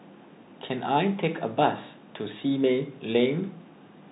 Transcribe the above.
can I take a bus to Simei Lane